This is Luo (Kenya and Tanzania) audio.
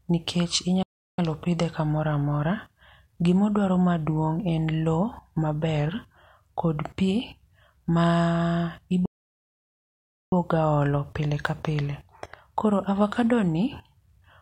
nikech inyalo pidhe kamoro amora. Gimodwaro maduong' en lowo, maber kod pii ma ibogaolo pile ka pile. Koro avokado ni